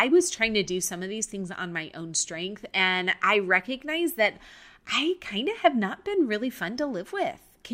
was trying to do some of these things on my own strength. And I recognize that I kind of have not been really fun to live with. Can